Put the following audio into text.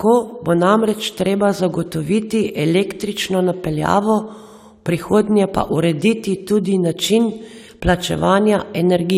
bo namreč treba zagotoviti električno napeljavo, v prihodnje pa urediti tudi način plačevanja energije.